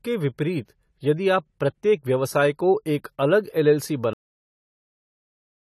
विपरीत, यदि आप प्रत्येक व्यवसाय को एक अलग एलएलसी व्यवसाय